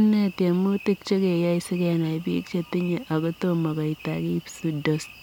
nee tiemutik chekeyae sikenai piik chetinyee agotomaa koitaa kiy pseudoxsthoma